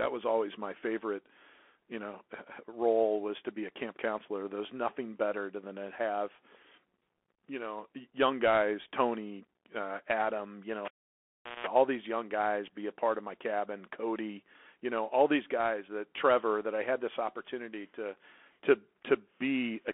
that was always my favorite you know role was to be a camp counselor there's nothing better than to have you know, young guys, Tony, uh, Adam, you know, all these young guys be a part of my cabin, Cody, you know, all these guys that Trevor that I had this opportunity to to to be a